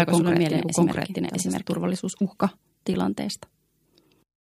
sinulle mieleen joku konkreettinen esimerkki tällaisesta turvallisuusuhkatilanteesta?